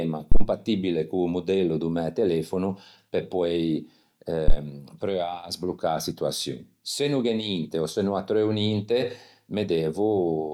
compatibile co-o modello do mâ telefono pe poei ehm preuvâ à sbloccâ a situaçion. Se no gh'é ninte o se no attreuvo ninte me devo,